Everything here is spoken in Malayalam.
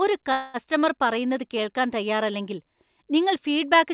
ഒരു കസ്റ്റമർ പറയുന്നത് കേൾക്കാൻ തയ്യാറല്ലെങ്കിൽ നിങ്ങൾ ഫീഡ്ബാക്ക്